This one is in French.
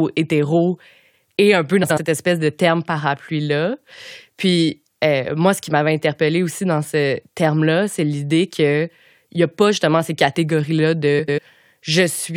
ou hétéro et un peu dans cette espèce de terme parapluie-là. Puis, euh, moi, ce qui m'avait interpellé aussi dans ce terme-là, c'est l'idée qu'il n'y a pas justement ces catégories-là de je suis.